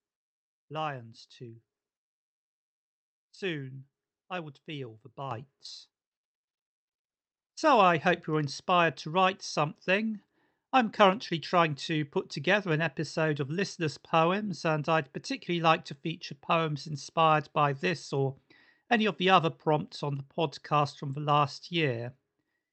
lion's tooth. Soon I would feel the bite. So I hope you're inspired to write something I'm currently trying to put together an episode of listeners' poems, and I'd particularly like to feature poems inspired by this or any of the other prompts on the podcast from the last year.